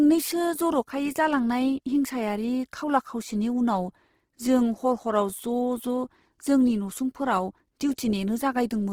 खुन्नैसो जर'खायै जालांनाय हिंसायारि खावला खावसिनि उनाव जों हर हराव ज' ज' जोंनि नसुंफोराव डिउथि नेनो जागायदोंमोन।